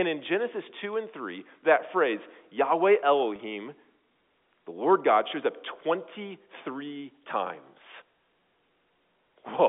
And in Genesis 2 and 3, that phrase, Yahweh Elohim, the Lord God, shows up 23 times. Whoa.